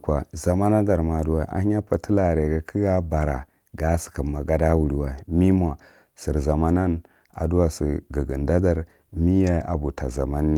ko zaman a dar ma aduwa ahenya partha areghi ka ga bara ga sukum ma ga wuriwa memo ahenya sir zaman nan gihgredda dar meyaye a bu ta zaman